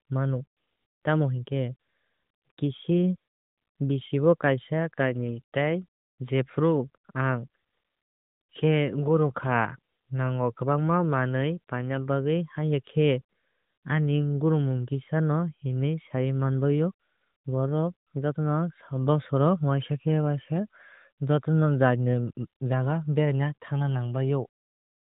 mano. Tamo hinkhe kisi bisi o kaisa kainui tai jephuru aang khe gurukna nango kwbangma manwui paina bagwui. Haiya khe aani gurukmung kisa no hinui sai manbai o. Borok joto no bosor o waisa khe waisa joto no janija jaga beraina thangna nangbai o.